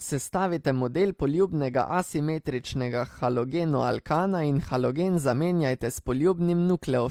Sestavite model poljubnega asimetričnega halogenoalkana in halogen zamenjajte s poljubnim